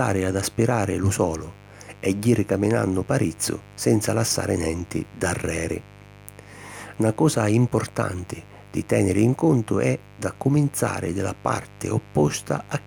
ad aspirari lu solu e jiri caminannu parizzu senza lassari nenti darreri. Na cosa importanti di tèniri in cuntu è d'accuminzari di la parti opposta a